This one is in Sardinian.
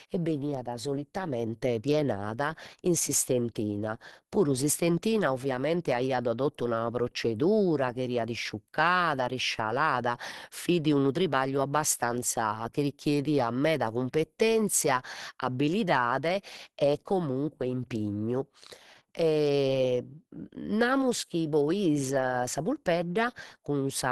e beniat solitamente pienada in s'istentina, puru s'istentina ovviamente aiat totu una prozzedura, cheriat isciuccada, riscialada, fit unu trabagliu abbastanzia chi rechiediat meda cumpetenzia, abbilidade e comunque impignu namus chi poi sa sa pulpedda cun sa